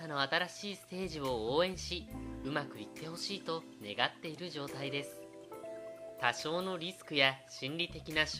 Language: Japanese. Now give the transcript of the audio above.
の新しいステージを応援しうまくいってほしいと願っている状態です多少のリスクや心理的な